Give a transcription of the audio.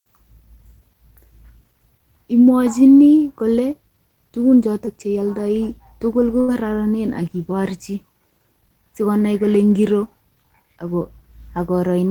Imwochini kole tugul cheoldoi ko kororonen ak iborchii,,sikonai kole ingiroo ak koroo